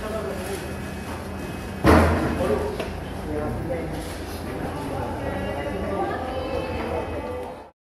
Thank you.